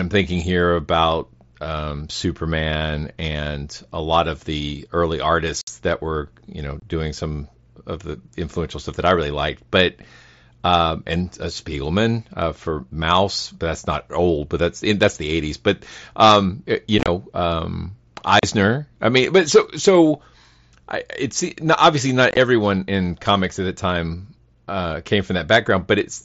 I'm thinking here about um, Superman and a lot of the early artists that were, you know, doing some of the influential stuff that I really liked. But um, and uh, Spiegelman uh, for Maus, but that's not old, but that's in, that's the 80s. But um, you know, um, Eisner. I mean, but so so I, it's not, obviously not everyone in comics at that time uh, came from that background, but it's